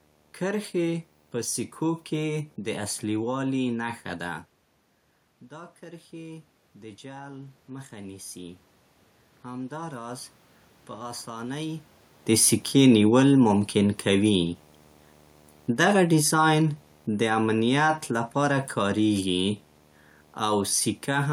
کرښې په سکو کې د اصلي والي نښه ده. دا کرښې د جعل مخه نیسي. همداراز، په اسانۍ د سکې نیول ممکن کوي. دغه ډیزاین د امنیت لپاره کارېږي او سکه